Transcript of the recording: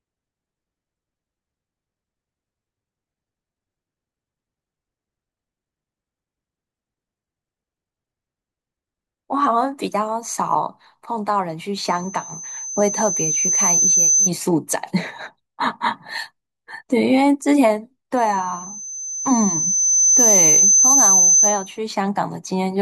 我好像比较少碰到人去香港，会特别去看一些艺术展。对，因为之前对啊，嗯，对，通常我朋友去香港的经验就